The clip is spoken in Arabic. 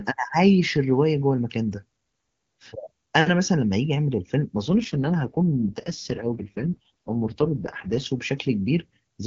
انا عايش الروايه جوه المكان ده انا مثلا لما يجي يعمل الفيلم ما اظنش ان انا هكون متاثر قوي بالفيلم او مرتبط باحداثه بشكل كبير زي